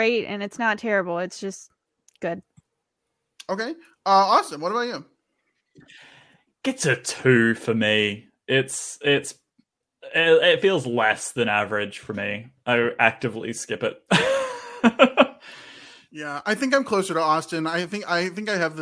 great, and it's not terrible. It's just good. Okay, uh, Austin, what about you? Gets a two for me. It's it's it, it feels less than average for me. I actively skip it. Yeah, I think I'm closer to Austin. I think I think I have